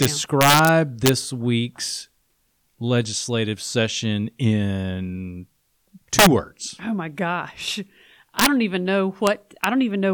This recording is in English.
describe now. Describe this week's legislative session in two words. Oh my gosh. I don't even know what I don't even know